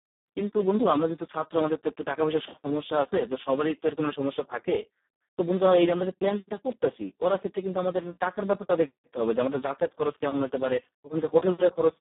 কিন্তু বন্ধু আমরা যেহেতু ছাত্র আমাদের তো একটু টাকা পয়সার সমস্যা আছে তো সবারই তো এরকম একটা সমস্যা থাকে তো বন্ধু এই যে আমরা যে প্ল্যানটা করতেছি করার ক্ষেত্রে কিন্তু আমাদের একটু টাকার ব্যাপারটা দেখতে হবে যে আমাদের যাতায়াত খরচ কেমন হতে পারে ওখানকার হোটেলের খরচ